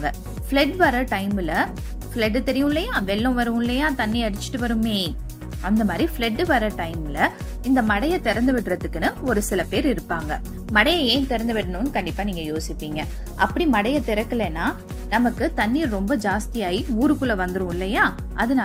flood வர டைம்ல flood தெரியும் இல்லையா வெள்ளம் வரும் இல்லையா தண்ணி அடிச்சுட்டு வருமே அந்த மாதிரி ஃப்ளட்டு வர டைம்ல இந்த மடையை திறந்து விடுறதுக்குன்னு ஒரு சில பேர் இருப்பாங்க மடையை ஏன் திறந்து விடணும்னு கண்டிப்பாக நீங்கள் யோசிப்பீங்க அப்படி மடையை திறக்கலைன்னா நமக்கு தண்ணீர் ரொம்ப ஜாஸ்தியாகி ஊருக்குள்ளே வந்துடும் இல்லையா அதனால